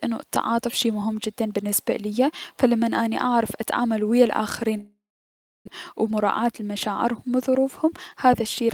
انه التعاطف شي كلش مهم بلنسبة اليا فلمن اني اعرف اتعامل ويا اخرين و مراعاة لمشاعرهم و ظروفهم هذا الشي